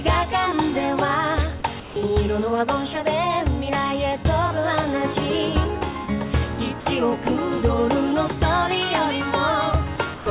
画館では銀色のワゴン車で未来へ飛ぶ話1億ドルのストーリーよりもそ